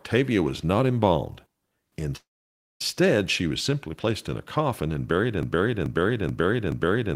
Octavia was not embalmed. Instead, she was simply placed in a coffin and buried in